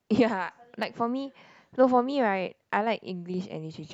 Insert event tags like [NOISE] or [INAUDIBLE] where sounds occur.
[LAUGHS] ya like for me no for me right I like English and Literature